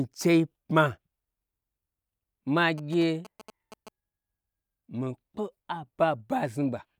nchei pma ma gyei kpe ababa znuba